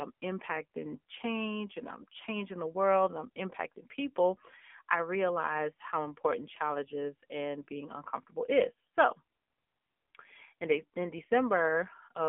I'm impacting change and I'm changing the world and I'm impacting people, I realized how important challenges and being uncomfortable is. So, in, in December of